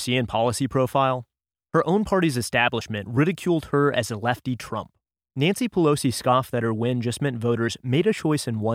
policy profile, her own party's establishment ridiculed her as a lefty Trump. Nancy Pelosi scoffed that her win just meant voters made a choice in one